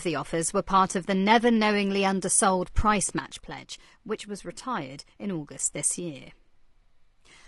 the offers were part of the Never Knowingly Undersold Price Match Pledge, which was retired in August this year.